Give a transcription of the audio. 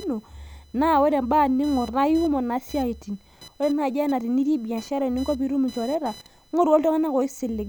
ino, naa ore ibaa ing'or naa kikumok isaitin, ore naaji anaa tenitii biashara eninko tenitm ilchoreta, ing'oru iltunganak oisiligayu,